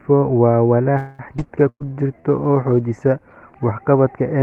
waa walax jidhka ku jirta oo xoojisa waxqabadka